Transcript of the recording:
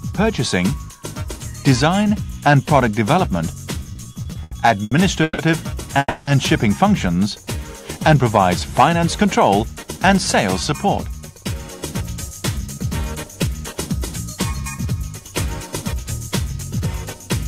purchasing, design and product development, administrative and shipping functions, and provides finance control and sales support.